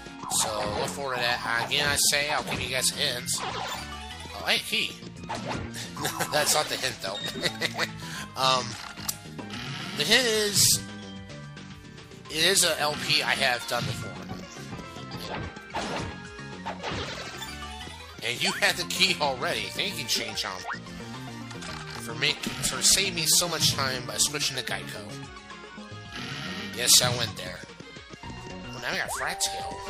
So, look forward to that. Again, I say, I'll give you guys a hint. Oh, hey, key! That's not the hint, though. um, the hint is it is an LP I have done before. And, And you had the key already. Thank you, chain chomp. For making for saving me so much time by switching to Geico. Yes, I went there. Well, oh, now we got Frat Tail.